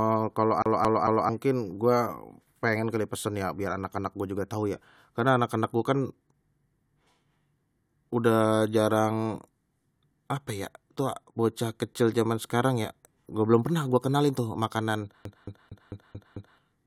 kalau mungkin gua pengen kali pesan ya biar anak-anak gue juga tahu ya, karena anak-anak gua kan udah jarang apa tuh bocah kecil jaman sekarang ya gua belum pernah gua kenalin tuh makanan